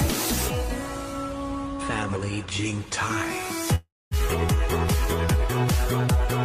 Thank